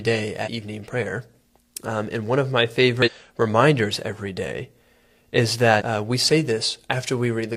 day at evening prayer. Um, and one of my favorite reminders every day is that uh, we say this after we read the